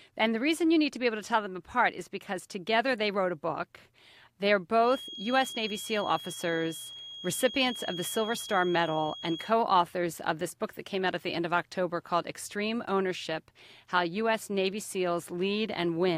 and the reason you need to be able to tell them apart is because together they wrote a book. They're both U.S. Navy SEAL officers, recipients of the Silver Star Medal, and co authors of this book that came out at the end of October called Extreme Ownership How U.S. Navy SEALs Lead and